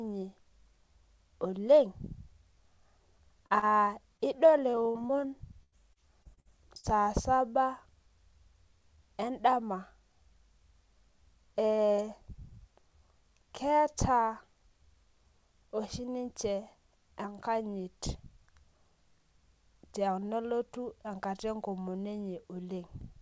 enye oleng aa edol elomon saa Saba endama ee keeta oshi ninche enkajit tenelotu enkata enkomono enye oleng